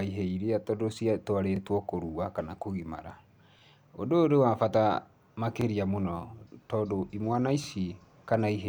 ihĩĩ iria tondũ citwarĩtwo kũrua kana kũgimara. Ũndũ ũyũ nĩ wa bata makĩria mũno tondũ imwana ici kana ihĩĩ